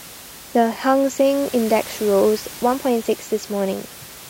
the Hang Seng Index rose one point six this morning